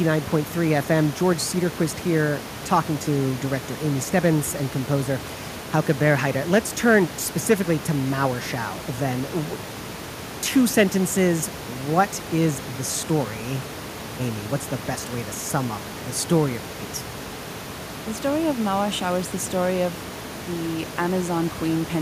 89.3 FM. George Cedarquist here talking to director Amy Stebbins and composer Hauke Berheide. Let's turn specifically to Mauerschau then. Two sentences. What is the story, Amy? What's the best way to sum up the story of the piece? The story of Mauerschau is the story of the Amazon queen